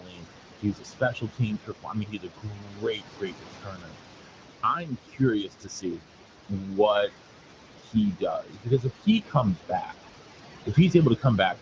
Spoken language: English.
He's a special teams performer. I mean, he's a great, great returner. I'm curious to see what he does because if he comes back, if he's able to come back